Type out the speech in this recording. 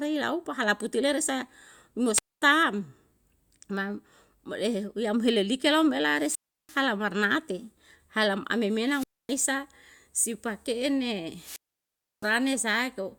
rei raopa hala puti leru sa i mosae ta'm, yam heli like lam ela hala marnatate, hala m'ame mena isa si pake'ne morane sae